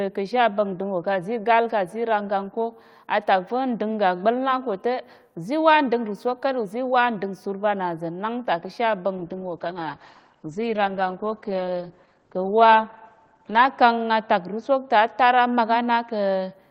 ka̱she abəng ndingwo kazi gal kazi rangang ko atak va̱ nding ga gbal na ko te uzi wa nding rusok ka̱t uzi wa nding rusok ka̱t uzi wa nding sur vana za̱nang ta kashe abəng ndingwò kang a uzi rang gang ko ka̱ ka̱wa nakang atakrusok atar amak ana ka̱